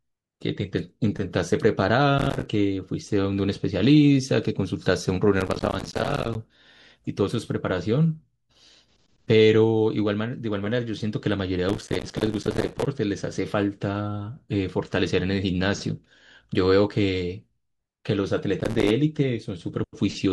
que te inten- intentaste preparar, que fuiste donde un especialista, que consultaste a un runner más avanzado y todo eso es preparación. Pero igual, man- de igual manera yo siento que la mayoría de ustedes que les gusta ese deporte les hace falta eh, fortalecer en el gimnasio. Yo veo que que los atletas de élite son súper juiciosos